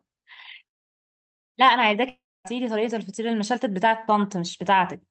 لا انا عايزاكي تبعتي لي طريقه الفطير المشلتت بتاعه طنط مش بتاعتك